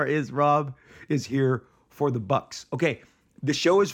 is Rob is here for the Bucks. Okay, the show is